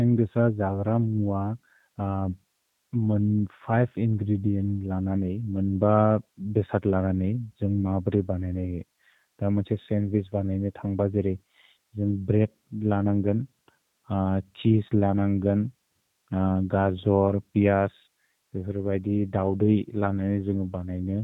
बेसेन्गुस द्जग्र मुअ मुन् फिवे इन्ग्रेदिएन्त् लनने, मुन्ब बेसत् लनने द्जुन्ग मा प्रए बनने। द मोछ सन्द्विछ् बनने थन्ग्ब द्जेरे द्जुन्ग ब्रेअद् लनन्गन्, छीसे लनन्गन्, गजोर्, पियस्, युहुर्बैदि दव्दोइ लनने द्जुन्ग बनने